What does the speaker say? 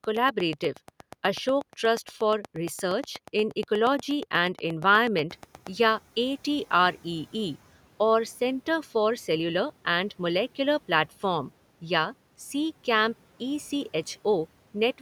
collaborative, Ashoka Trust for Research in Ecology and Environment या A T R E E और Centre for Cellular and Molecular Platforms या C CAMP E C H O network